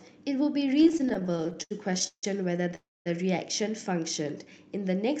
it would be reasonable to question whether the reaction function in the next